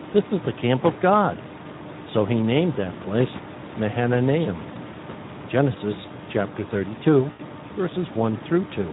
This is the camp of God. So he named that place Mahanaim. Genesis chapter 32, verses 1 through 2.